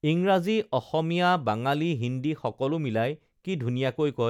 ইংৰাজী অসমীয়া বাঙালী হিন্দী সকলো মিলাই কি ধুনীয়াকৈ কয়